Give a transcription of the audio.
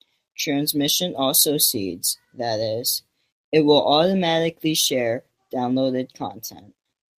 Transmission also seeds, that is, it will automatically share downloaded content.